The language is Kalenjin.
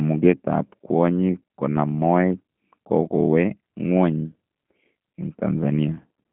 Kamugetab kwanyiik konaam mooyet kokowee ngwony en Tanzania